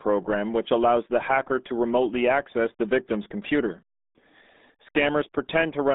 program which allows the hacker to remotely access the victim's computer. Scammers pretend to run